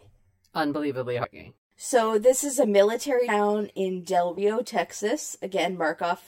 Unbelievably heartbreaking. So this is a military town in Del Rio, Texas. Again, mark off